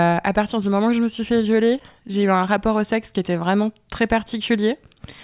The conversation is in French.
à partir du moment que je me suis fait violer, j'ai eu un rapport au sexe qui était vraiment très particulier.